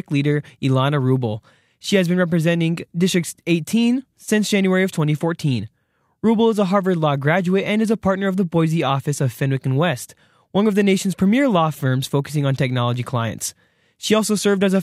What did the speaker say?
Leader Ilana Rubel. She has been representing District 18 since January of 2014. Rubel is a Harvard Law graduate and is a partner of the Boise office of Fenwick and West, one of the nation's premier law firms focusing on technology clients. She also served as a